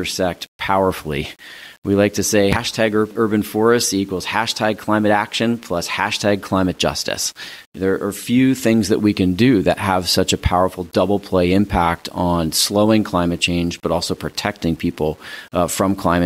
intersect powerfully. We like to say hashtag urban forest equals hashtag climate action plus hashtag climate justice. There are few things that we can do that have such a powerful double play impact on slowing climate change, but also protecting people uh, from climate